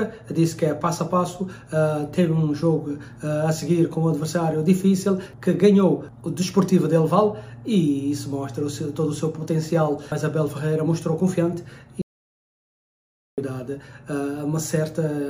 disse que é passo a passo. Uh, teve um jogo uh, a seguir com um adversário difícil que ganhou o Desportivo de Elval e isso mostra o seu, todo o seu potencial. Mas Abel Ferreira mostrou confiante e naturalidade uh, uma certa